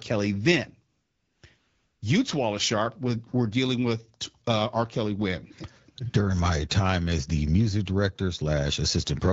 Kelly then. You, Twala Sharp, were, were dealing with uh, R. Kelly when? During my time as the music director slash assistant